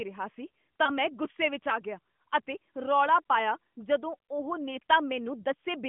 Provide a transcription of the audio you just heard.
ਰਿਹਾ ਸੀ, ਤਾਂ ਮੈਂ ਗੁੱਸੇ ਵਿੱਚ ਆ ਗਿਆ ਅਤੇ ਰੌਲਾ ਪਾਇਆ ਜਦੋਂ ਉਹ ਨੇਤਾ ਮੈਨੂੰ ਦੱਸੇ